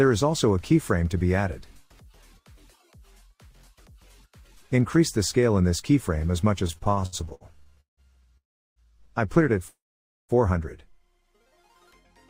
There is also a keyframe to be added. Increase the scale in this keyframe as much as possible. I put it at 400.